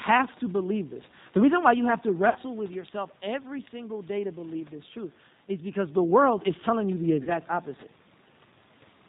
have to believe this, the reason why you have to wrestle with yourself every single day to believe this truth is because the world is telling you the exact opposite.